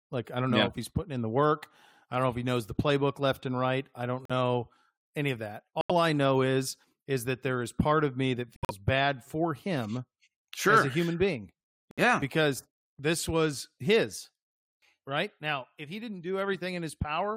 Like I don't know yeah. if he's putting in the work. I don't know if he knows the playbook left and right. I don't know any of that. All I know is is that there is part of me that feels bad for him sure. as a human being. Yeah. Because this was his. Right? Now, if he didn't do everything in his power